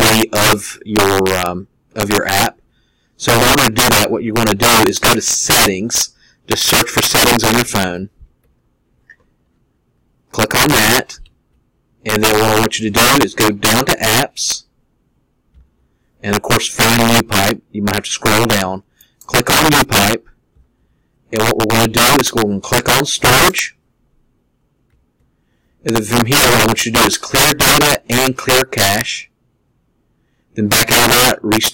of your um, of your app. So in order to do that, what you want to do is go to settings, just search for settings on your phone. Click on that, and then what I want you to do is go down to apps, and of course find NewPipe. You might have to scroll down. Click on NewPipe, and what we're going to do is we're going to click on storage, and then from here, what I want you to do is clear data and clear cache. Then back out of that, restart